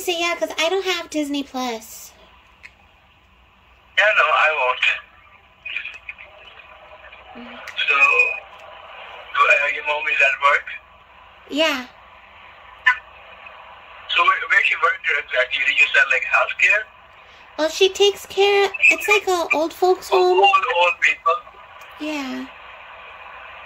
say yeah, because I don't have Disney Plus. Yeah, no, I won't. Mm. So, uh, your mom is at work. Yeah does she work there exactly? Do you said like healthcare? Well, oh, she takes care. It's like a old folks oh, home. old, old people. Yeah.